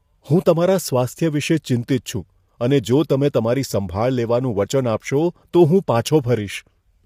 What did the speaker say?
હું તમારા સ્વાસ્થ્ય વિશે ચિંતિત છું અને જો તમે તમારી સંભાળ લેવાનું વચન આપશો તો હું પાછો ફરીશ.